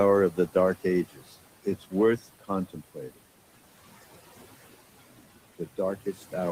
hour of the dark ages. It's worth contemplating. The darkest